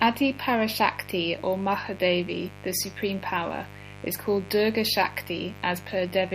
Adi Parashakti or Mahadevi, the Supreme power, is called Durga Shakti as per